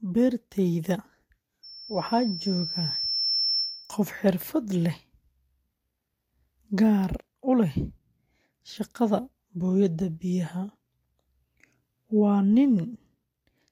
beertayda waxaa jooga qof xirfad gaar ah u leh shaqada booyadda biyaha, waana nin